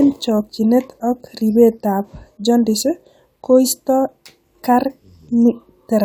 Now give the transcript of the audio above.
eng chokchinet ak ribet ab Jaundice ko isto kernicterus.